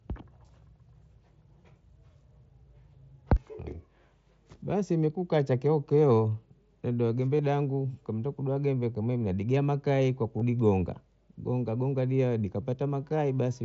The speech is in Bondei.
Basi me kukacha keo keo do gembe dangu kando kudua gembe kame kudua makae kakudigonga gonga gonga dia nikapate makae basi